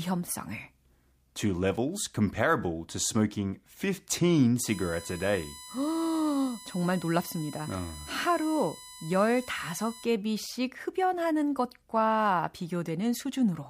위험성을 to levels comparable to smoking 15 cigarettes a day. 정말 놀랍습니다. 어. 하루 15개비씩 흡연하는 것과 비교되는 수준으로